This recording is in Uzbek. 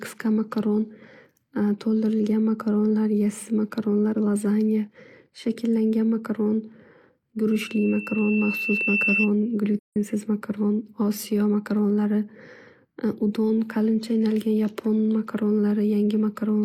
qisqa makaron, to'ldirilganm makaronlar, yassi makaronlar, lazaniya, shakllangan makaron, guruchli makaron, maxsus makaron, gluitensizmakaron, osiyo makaronlari, udon, qalin chaynalgan yapon makaronlari, yangi makaronlar.